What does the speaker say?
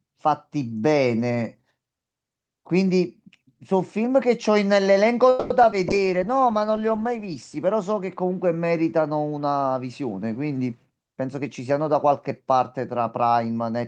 fatti bene Quindi sono film che ho nell'elenco da vedere. No, ma non li ho mai visti, però so che comunque meritano una visione, quindi penso che ci siano da qualche parte tra Prime,